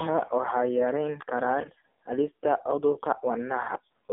waxay yarayn karaan halista cudurrada